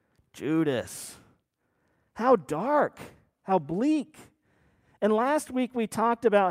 Judas. How dark, how bleak. And last week we talked about